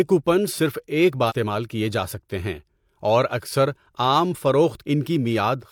coupon صرف ایک بار استعمال کیے جا سکتے ہیں اور اکثر عام فروخت ان کی میعاد